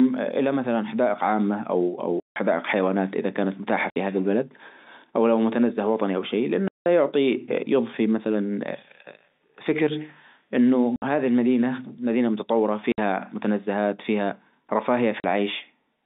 الى مثلا حدائق عامة او او حدائق حيوانات اذا كانت متاحة في هذا البلد او لو متنزه وطني او شيء لان هذا يعطي يضفي مثلا فكر انه هذه المدينة مدينة متطورة فيها متنزهات فيها رفاهية في العيش.